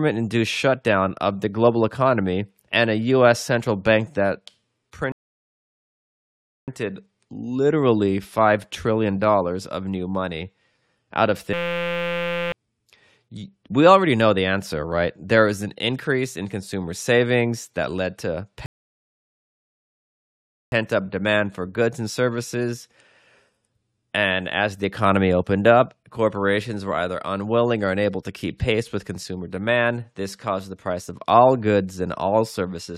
government-induced shutdown of the global economy and a US central bank that printed literally $5 trillion of new money out of thin We already know the answer, right? There was an increase in consumer savings that led to pent up demand for goods and services. And as the economy opened up, corporations were either unwilling or unable to keep pace with consumer demand. This caused the price of all goods and all services